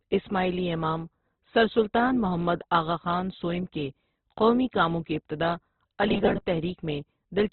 اسماعیلی امام سر سلطان محمد آغاخان سوٸم کے قومی کاموں کی ابتدا علی گڑھ تحریک میں